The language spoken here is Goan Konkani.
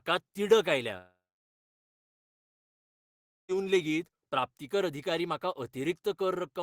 तिडक आयल्या दिवन लेगीत प्राप्तीकर अधिकारी म्हाका अतिरिक्त कर रक्कम